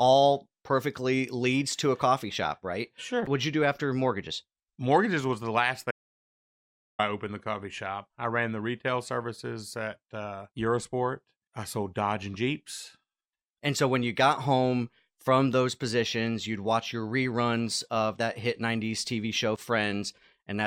all perfectly leads to a coffee shop, right? Sure. What'd you do after mortgages? Mortgages was the last thing okay. I opened the coffee shop. I ran the retail services at uh, Eurosport. I sold Dodge and Jeeps. And so when you got home from those positions, you'd watch your reruns of that hit 90s TV show Friends and